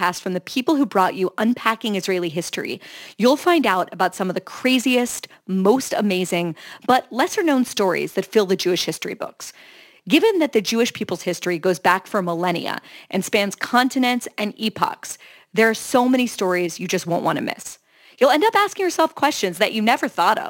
from the people who brought you Unpacking Israeli History, you'll find out about some of the craziest, most amazing, but lesser known stories that fill the Jewish history books. Given that the Jewish people's history goes back for millennia and spans continents and epochs, there are so many stories you just won't want to miss you'll end up asking yourself questions that you never thought of,